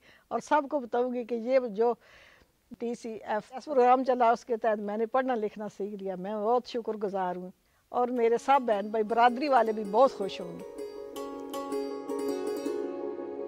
और सबको बताऊँगी कि ये जो T C F S program चला उसके तहत मैंने पढ़ना लिखना सीख लिया मैं बहुत शुक्रगुजार हूँ और मेरे सब बहन भाई बरदरी वाले भी बहुत खुश होंगे